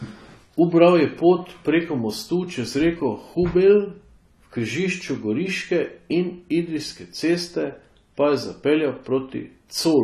Ubral je pot preko mostu čez reko Hubelj, v križišču Goriške in Idrijske ceste pa je zapeljal proti Colu.